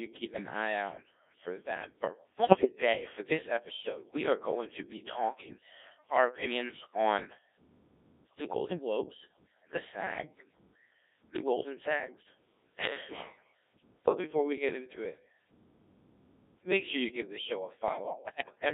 you keep an eye out for that. But for today, for this episode, we are going to be talking our opinions on the Golden Globes, the SAG, the Golden SAGs. but before we get into it, make sure you give the show a follow at M